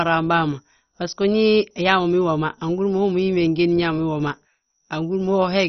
anraabàa ma, bbasgo ndi uñaa mo wi woma, angi húr mo hommu hi mee ngi ñaa ma wii woma,. Angi húr mo ho hee